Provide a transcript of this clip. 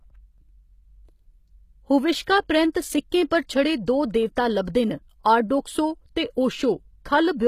हुविश्का परैंत्त, सिक्कें पर छड़े दो देवता लभदे न, आर्डोक्सो ते ओशो ख'ल्ल